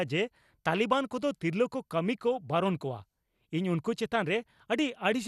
ᱡᱮ ᱛᱟᱹᱞᱤᱵᱟᱱ ᱠᱚᱫᱚ ᱛᱤᱨᱞᱟᱹ ᱠᱚ ᱠᱟᱹᱢᱤ ᱠᱚ ᱵᱟᱨᱚᱱ ᱠᱚᱣᱟ, ᱤᱧ ᱩᱱᱠᱩ ᱪᱮᱛᱟᱱ ᱨᱮ ᱟᱹᱰᱤ ᱟᱹᱲᱤᱥᱤᱧ